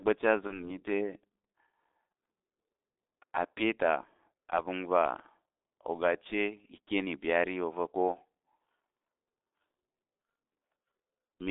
gba̱pchi azəng ǹnyite, ape avəngva oga ache ikyén ibyiri ova̱ ko mi